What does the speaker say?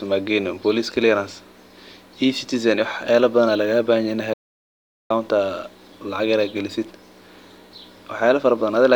wax badan ayaa kagaaga bahahan yahay